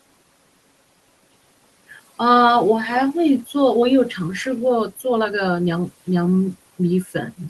啊，我还会做，我有尝试过做那个凉凉米粉，